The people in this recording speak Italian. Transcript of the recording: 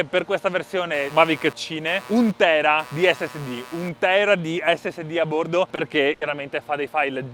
per questa versione Mavic Cine, un tera di SSD, un tera di SSD a bordo perché chiaramente fa dei file